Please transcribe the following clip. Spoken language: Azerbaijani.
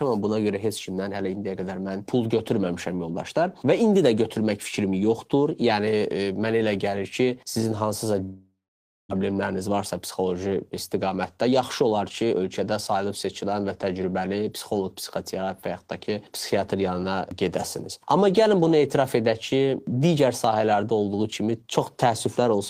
amma buna görə heç kimdən hələ indiyə qədər mən pul götürməmişəm yoldaşlar və indi də götürmək fikrim yoxdur. Yəni e, mənə elə gəlir ki, sizin hansısa problem problemləriniz varsa psixoloji istiqamətdə yaxşı olar ki, ölkədə sayılıb seçilən və təcrübəli psixoloq, psixoterapiya və yaxud da ki, psixiatr yanına gedəsiniz. Amma gəlin bunu etiraf edək ki, digər sahələrdə olduğu kimi çox təəssüflər olsun